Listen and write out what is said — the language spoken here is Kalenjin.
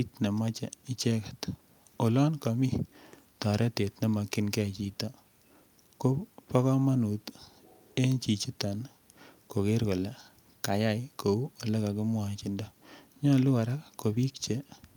kiit nemoche icheget, olon komii toretet nemokyingee chito ko bo komonut en chichiton kogerr kole kayaai kouu olegogimwochindo, nyolu kora kobiik che